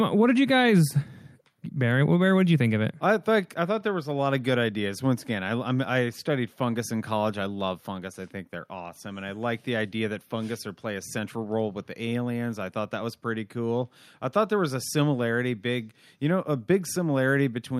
what did you guys Barry, well, Barry, what did you think of it? I thought I thought there was a lot of good ideas. Once again, I I'm, i studied fungus in college. I love fungus. I think they're awesome, and I like the idea that fungus are play a central role with the aliens. I thought that was pretty cool. I thought there was a similarity, big you know, a big similarity between